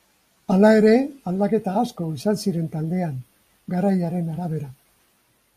Hala ere, aldaketa asko izan ziren taldean, garaiaren arabera.